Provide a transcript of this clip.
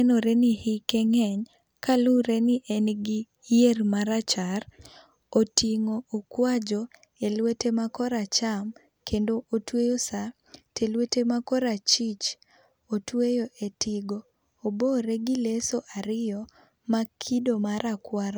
manenore ni hike ng'eny kalure ni en gi yier marachar, oting'o okwajo e lwete ma kor acham kendo otweyo sa. To e lwete ma kor achich, otweyo e tigo. Obore gi leso ariyo ma kido ma rakwaro